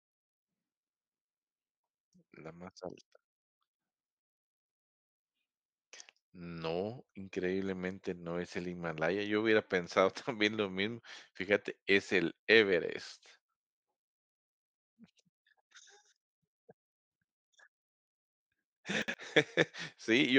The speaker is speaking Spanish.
La más alta. No, increíblemente no es el Himalaya. Yo hubiera pensado también lo mismo. Fíjate, es el Everest. Sí,